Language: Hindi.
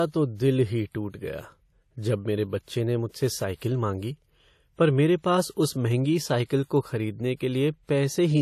तो दिल ही टूट गया जब मेरे बच्चे ने मुझसे साइकिल मांगी पर मेरे पास उस महंगी साइकिल को खरीदने के लिए पैसे ही